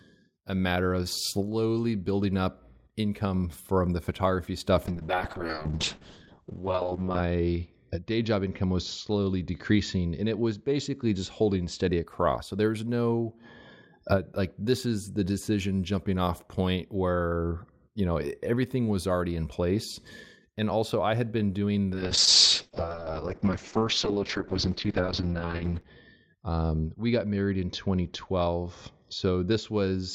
a matter of slowly building up income from the photography stuff in the background while my a day job income was slowly decreasing and it was basically just holding steady across. So there was no uh, like this is the decision jumping off point where you know everything was already in place. And also, I had been doing this uh, like my first solo trip was in 2009. Um, we got married in 2012, so this was